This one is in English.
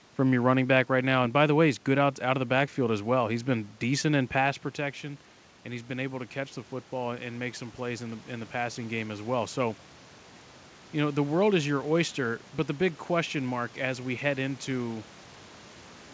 from your running back right now. And by the way, he's good out out of the backfield as well. He's been decent in pass protection and he's been able to catch the football and make some plays in the in the passing game as well. So, you know, the world is your oyster, but the big question mark as we head into